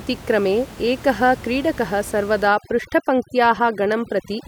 इति क्रमे, एकः क्रीडकः सर्वदा पृष्ठपङ्क्त्याः गणं प्रति